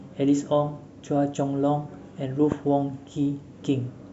Alice Ong Chua Chong Long and Ruth Wong Hie King